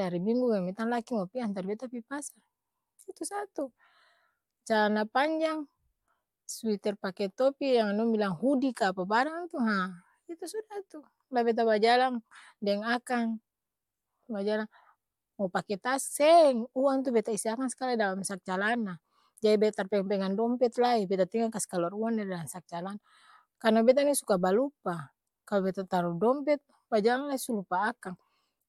minggu bilang beta laki mo pi antar beta pi pasar, itu sa tu, calana panjang, switer pake topi yang dong bilang hudi kaa apa barang tu haa itu suda tu, la beta bajalang, deng akang, bajalang mo pake tas? Seeng! Uang tu beta isi akang s'kali dalam sak calana, jadi beta tar pegang-pegang dompet lai, beta tinggal kas kaluar uang di dalang sak calana, karna beta ni suka balupa, kal beta taru dompet, bajalang lai su lupa akang.